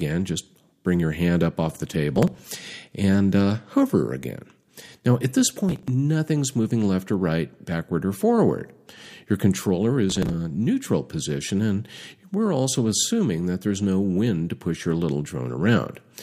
again. Just bring your hand up off the table and uh, hover again. Now, at this point, nothing's moving left or right, backward or forward. Your controller is in a neutral position, and we're also assuming that there's no wind to push your little drone around.